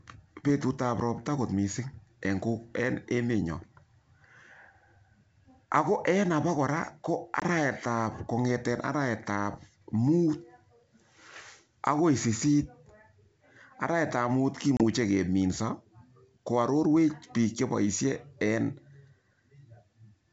petut ap ropata kot missing' en emenyon. Ako en apa kora, kong'et arawet ap mut akoi sisit. Arawet ap mut ko muchi keminsa ko arorwech pik chepoishe eng'